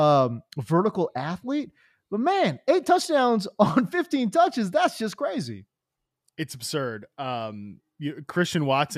um, vertical athlete. But man, eight touchdowns on 15 touches, that's just crazy. It's absurd. Um, you, Christian Watson,